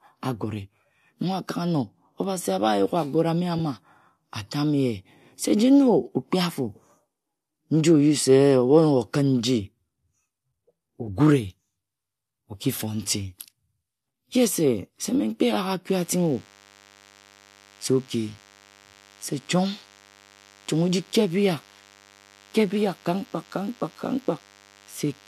agore Nong akaga no, Obasi abha yuk agore ame ana, atam ye se jen na okpi afor nji oyi se ebhu onoghe okin nji ogure okifon nti Ye se, se mme nkpi eyak aku atino se okay Sejong, jong oji keb bijak, Keb bijak ка mкрак, ка mkpak, ka mkpak, se